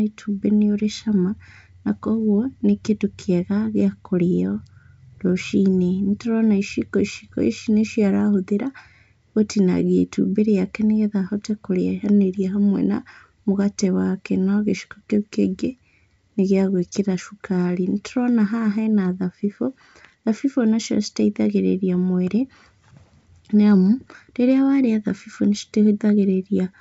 itumbĩ nĩ urĩ cama koguo nĩ kĩndũ kĩega gĩa kũrĩo rũcinĩ. Nĩtũrona iciko, iciko ici nĩcio arahũthĩra gũtinagia itumbĩ riake nigetha ahote kũrĩanĩria na mũgate wake, no gĩciko kĩu kĩngĩ, nĩ gĩa gũĩkĩra cukari. nĩtũrona haha hena thabibũ, thabibũ nacio citaithagĩrĩria mwĩrĩ, nĩ amu rĩrĩa warĩa thabibũ nicitaithagĩrĩria